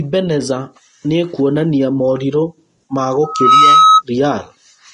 Beneza nĩekwonania moorirũ maagũkĩria Real?